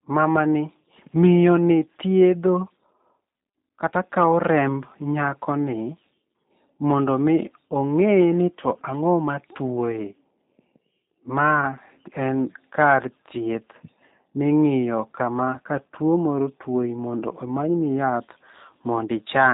mamani ,miyo ni thiedho kata kao remb nyakoni mondo mi ong'eni to ang'o matuoye. Ma en kar thieth mi ng'iyo kama ka tuo moro tuoyi mondo omanyni yath mondo